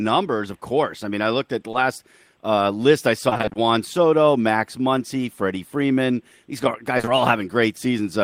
numbers, of course. I mean, I looked at the last uh, list I saw had Juan Soto, Max Muncy, Freddie Freeman. These guys are all having great seasons.